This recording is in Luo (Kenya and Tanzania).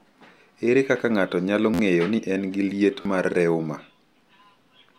Ere kaka ng’ato nyalo ng’eyo ni en gi liet mar reuma?